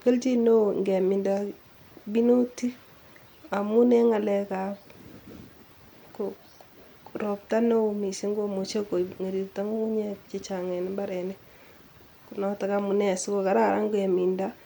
keljin neo ngeminda minutik amun eng ng'alekab ropta neo missing komuchei koib ng'irikto ng'ung'unyek chechang eng mbarenik. Notok amune si kokararan keminda